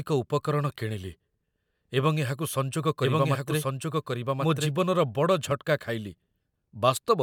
ଉପକରଣ କିଣିଲି ଏବଂ ଏହାକୁ ସଂଯୋଗ କରିବା ମାତ୍ରେ ମୋ ଜୀବନର ବଡ଼ ଝଟ୍କା ଖାଇଲି, ବାସ୍ତବ